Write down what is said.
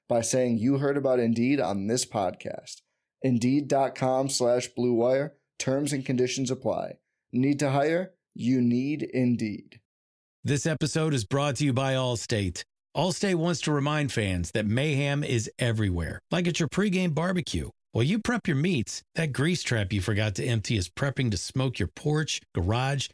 by saying you heard about Indeed on this podcast. Indeed.com slash BlueWire. Terms and conditions apply. Need to hire? You need Indeed. This episode is brought to you by Allstate. Allstate wants to remind fans that mayhem is everywhere, like at your pregame barbecue. While you prep your meats, that grease trap you forgot to empty is prepping to smoke your porch, garage,